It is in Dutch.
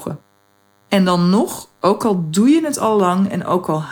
En dan nog, ook al doe je het al lang en ook al